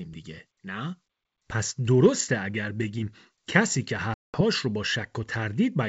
دیگه نه پس درسته اگر بگیم کسی که حرفهاش رو با شک و تردید